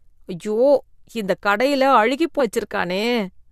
ஐயோ! இந்த கடையில அழுகிப்போன வச்சிருக்கானே!